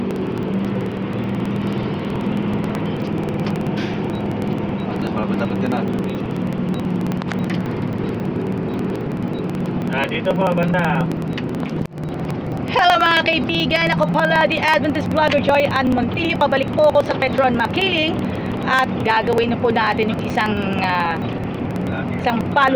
At least, malapit-lapit ka na. Ah, dito po, banda kaibigan, ako pala the Adventist Vlogger Joy Ann Montillo. Pabalik po ako sa Petron Makiling at gagawin na po natin yung isang uh, isang